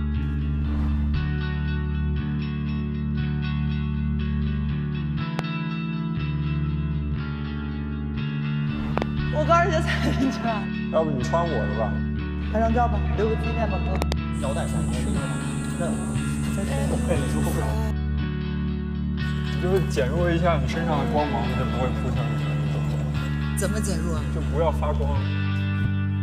我刚要踩进去，了。要不你穿我的吧，拍张照吧，留个纪念吧，哥，腰带上，太牛了，对。你 就是减弱一下你身上的光芒，它就不会扑向你了。怎么减弱？就不要发光。